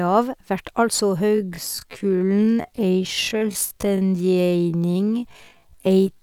av vert altså høgskulen ei sjølvstendig eining, eit